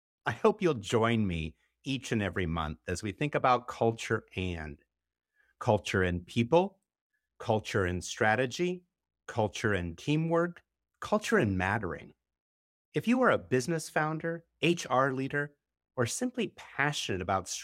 I hope you'll join me each and every month as we think about culture and culture in people, culture in strategy, culture and teamwork, culture and mattering. If you are a business founder, HR leader, or simply passionate about